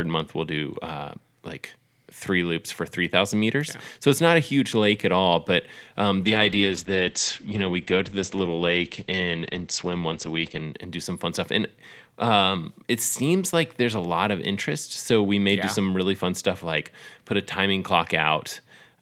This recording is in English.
month we'll do uh, like three loops for 3000 meters yeah. so it's not a huge lake at all but um, the idea is that you know we go to this little lake and and swim once a week and, and do some fun stuff and um, it seems like there's a lot of interest so we may yeah. do some really fun stuff like put a timing clock out